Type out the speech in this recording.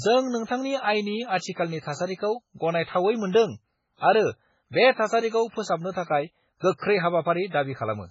जों नोंथांनि आयनि आथिखालनि थासारिखौ गनायथावै मोन्दों आरो बे थासारिखौ फोसाबनो थाखाय गोख्रै हाबाफारि दाबि खालामो।